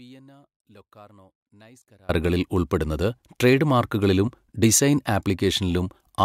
കരാറുകളിൽ ഉൾപ്പെടുന്നത് ട്രേഡ്മാർക്കുകളിലും, ഡിസൈൻ ആപ്ലിക്കേഷനിലും